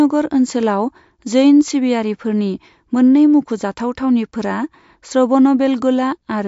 ओनसोलाव जैन सिबियाफोरनि मोन्नै मुंख'जाथाव थावनिफोरा श्रबणबेलगोला